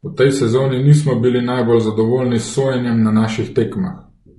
V tej sezoni nismo bili najbolj zadovoljni s sojenjem na naših tekmah.